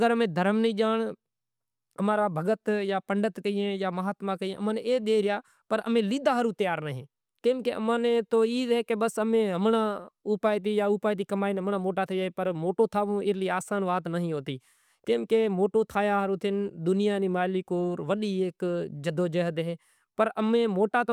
نی سہولیت کراں، آخر ایئے ناں